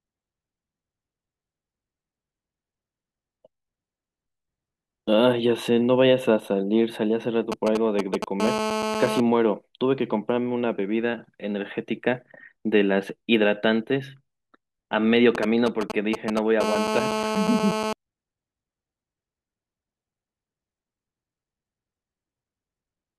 Ah, ya sé, no vayas a salir, salí hace rato por algo de, de comer, casi muero. Tuve que comprarme una bebida energética de las hidratantes a medio camino porque dije no voy a aguantar.